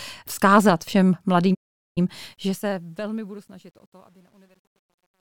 vzkázat všem mladým že se velmi budu snažit o to, aby na Univerzitě Karlově